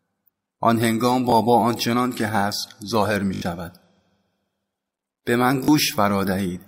آن هنگام بابا آنچنان که هست ظاهر می شود به من گوش فرا دهید